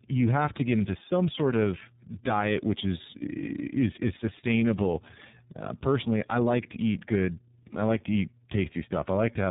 you have to get into some sort of diet which is is is sustainable. Uh, personally, I like to eat good I like to eat tasty stuff. I like to have